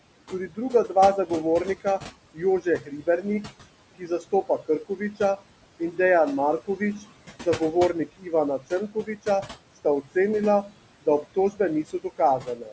Tudi druga dva zagovornika, Jože Hribernik, ki zastopa Krkoviča, in Dejan Marković, zagovornik Ivana Črnkoviča, sta ocenila, da obtožbe niso dokazane.